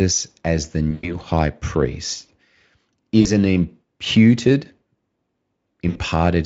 as the high priest, is an imputed, imparted,